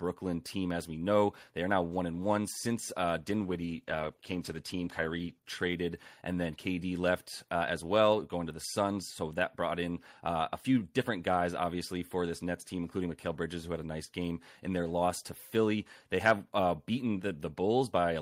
Brooklyn team as we know. They are now one and one since uh, Dinwiddie uh, came to the team. Kyrie traded, and then KD left uh, as well, going to the Suns. So that brought in uh, a few different guys, obviously, for this Nets team, including Mikal Bridges, who had a nice game in their loss to Philly. They have uh, beaten the, the Bulls by